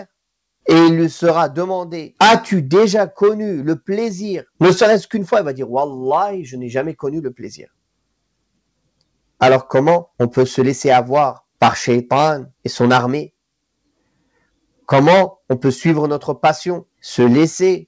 et il lui sera demandé As-tu déjà connu le plaisir Ne serait-ce qu'une fois, il va dire Wallahi, je n'ai jamais connu le plaisir. Alors comment on peut se laisser avoir par Shaitan et son armée Comment on peut suivre notre passion, se laisser